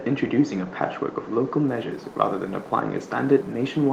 introducing A patchwork of local measures rather than applying A standard nationwide